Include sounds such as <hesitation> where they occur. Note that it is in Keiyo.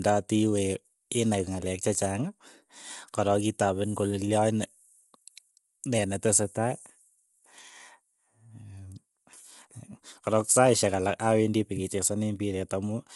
iwendati iwe inai ng'alek che chaang, korook itapen kole lyoin ne netese tai. <hesitation> korook saishek alak awendi pikicheseni mbiret amu